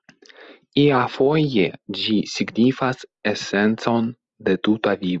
Iafoje ĝi signifas esencon de tuta vivo.